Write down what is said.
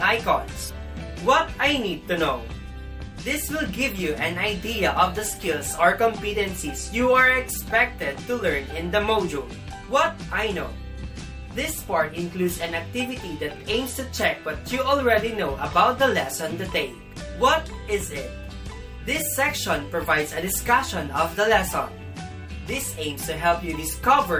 icons. What I need to know. This will give you an idea of the skills or competencies you are expected to learn in the module. What I know. This part includes an activity that aims to check what you already know about the lesson to take. What is it? This section provides a discussion of the lesson. This aims to help you discover